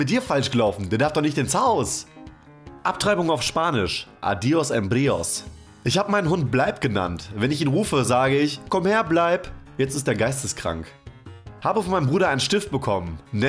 mit dir falsch gelaufen? Der darf doch nicht ins Haus. Abtreibung auf Spanisch. Adios embrios. Ich habe meinen Hund Bleib genannt. Wenn ich ihn rufe, sage ich, komm her, Bleib. Jetzt ist er geisteskrank. Habe von meinem Bruder einen Stift bekommen. Nenne